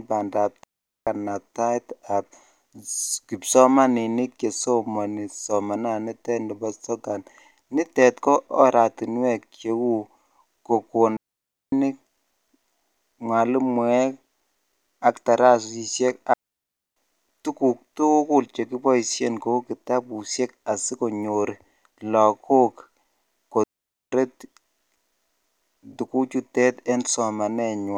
bandab kanabtaetab kipsomaninik chesomoni somananitet nibo sokat, nitet ko oratinwek cheuu kokon rabinik, mwalimuek ak darasishek tukuk tukul chekibouishen kou kitabushek asikonyor lokok kotoret tukuchutet en somanenywan